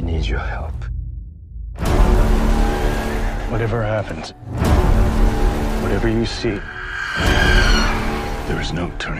need your help. Whatever happens, whatever you see, there is no turning